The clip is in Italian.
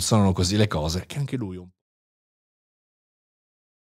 funzionano così le cose, che anche lui un po' pensa nella stessa identica